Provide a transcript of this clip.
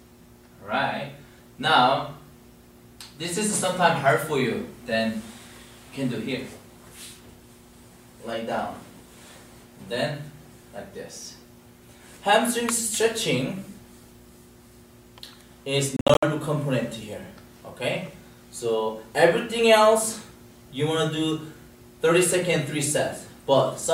Alright? Now, this is sometimes hard for you, then you can do here. Lie down. And then, like this. Hamstring stretching is nerve component here, okay? So everything else, you want to do 30 second, three sets. But